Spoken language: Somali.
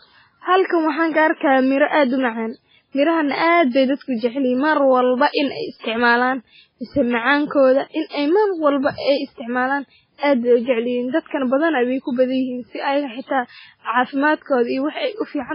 Hallka maxaa gaar ka eemiro aad u macaan. Mirahan aad day dadku jecelihin marwalba in ay isticmaalaan, isaga macaankooda in ay marwalba ee isticmaalaan aad u jeclin. Dadka badana bi ku badiyay si ay hitaa caafimaadkoodii waxay u fiican